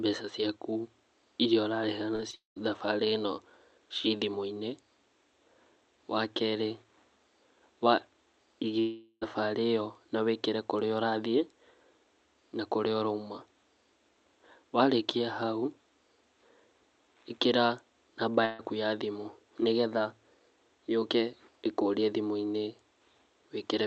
mbeca ciaku iria ũrarĩha nacio thabarĩ ĩno ciĩ thimũ-inĩ. Wakerĩ igithia thabarĩ ĩyo na wĩkĩre kũrĩa ũrathiĩ na kũrĩa ũrauma warĩkia hau ĩkĩra namba yaku ya thimũ nĩgetha yũke ĩkũrie thimũinĩ wĩkĩre